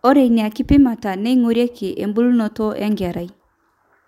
ore ina kipimeta neing'orieki embulunoto enkerai